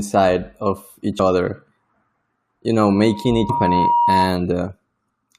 inside of each other, you know, making each company and uh,